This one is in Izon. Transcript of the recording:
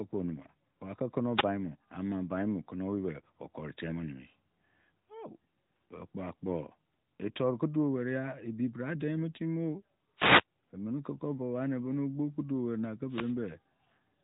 kpomumughi owake kuno baimu amabaimu kono-omei be okori tiemoni mi oh! Bekpo akpo etoru ke duo meriya ebibradeimo tinimo emene kako bo qha na bone oqbo duo ba kene